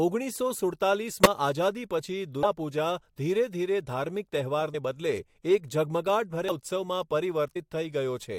ઓગણીસો સુડતાલીસમાં આઝાદી પછી દુર્ગા પૂજા ધીરે ધીરે ધાર્મિક તહેવારને બદલે એક ઝગમગાટભર્યા ઉત્સવમાં પરિવર્તિત થઈ ગયો છે.